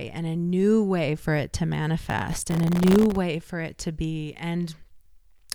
and a new way for it to manifest and a new way for it to be and